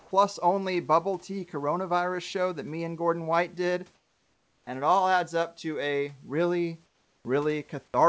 plus only bubble tea coronavirus show that me and Gordon White did. And it all adds up to a really, really cathartic